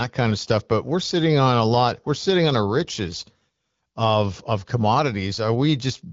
that kind of stuff, but we're sitting on a lot, we're sitting on a riches of of commodities. Are we just